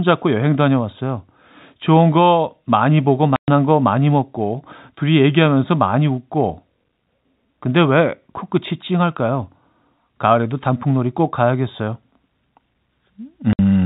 손잡고 여행 다녀왔어요. 좋은 거 많이 보고 만난 거 많이 먹고 둘이 얘기하면서 많이 웃고 근데 왜 코끝이 찡할까요? 가을에도 단풍놀이 꼭 가야겠어요. 음.